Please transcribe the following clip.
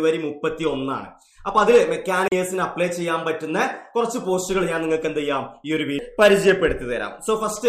മുപ്പത്തി ഒന്നാണ് അപ്പൊ അതിൽ മെക്കാനിക്കൽ എഞ്ചിനീയേഴ്സിന് അപ്ലൈ ചെയ്യാൻ പറ്റുന്ന കുറച്ച് പോസ്റ്റുകൾ ഞാൻ നിങ്ങൾക്ക് എന്ത് ചെയ്യാം ഈ ഒരു പരിചയപ്പെടുത്തി തരാം സോ ഫസ്റ്റ്